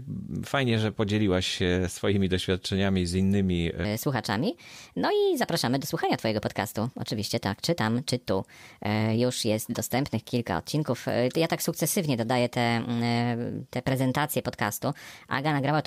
fajnie, że podzieliłaś się swoimi doświadczeniami z innymi słuchaczami. No i zapraszamy do słuchania Twojego podcastu. Oczywiście tak, czy tam, czy tu. E, już jest dostępnych kilka odcinków. E, ja tak sukcesywnie dodaję te, mm, e, te prezentacje podcastu. Aga nagrała to